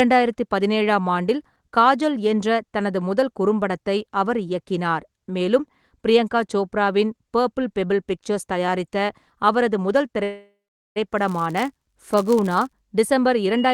இரண்டாயிரத்து பதினேழாம் ஆண்டில் காஜல் என்ற தனது முதல் குறும்படத்தை அவர் இயக்கினார், மேலும் பிரியங்கா சோப்ராவின் பர்ப்பிள் பெப்பிள் பிக்சர்ஸ் தயாரித்த அவரது முதல் திரைப்படமான 'ஃபஹுனா' டிசம்பர் இரண்டாயிரத்து பதினெட்டில்